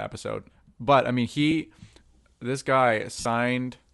that episode. But, I mean, he, this guy signed